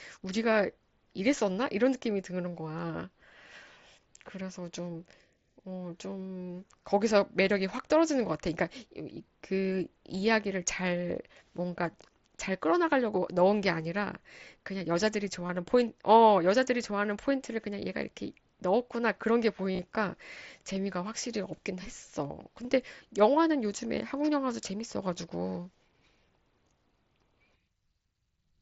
우리가 이랬었나? 이런 느낌이 드는 거야. 그래서 좀 어, 좀, 거기서 매력이 확 떨어지는 것 같아. 그러니까, 이- 이- 그 이야기를 잘, 뭔가, 잘 끌어나가려고 넣은 게 아니라, 그냥 여자들이 좋아하는 포인트, 어, 여자들이 좋아하는 포인트를 그냥 얘가 이렇게 넣었구나. 그런 게 보이니까, 재미가 확실히 없긴 했어. 근데, 영화는 요즘에 한국 영화도 재밌어가지고,